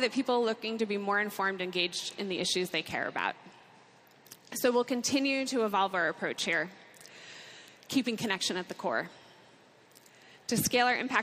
that people are looking to be more informed, engaged in the issues they care about. So we'll continue to evolve our approach here keeping connection at the core. To scale our impact,